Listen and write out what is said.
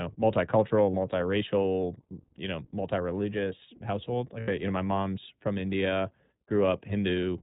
know, multicultural, multiracial, you know, multi-religious household. Like, I, you know, my mom's from India, grew up Hindu,